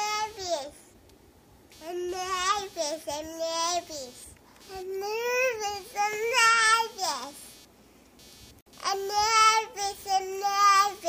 nervous. I'm nervous. I'm nervous. I'm nervous. I'm nervous. I'm nervous. I'm